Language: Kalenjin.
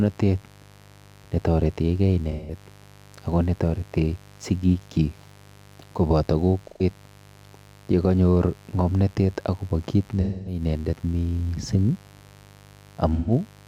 ng'omnotet netoretegei inendet ako netorete sigikchi kopoto kokwet yekanyor ng'omnotet akopo kit inendet miising amu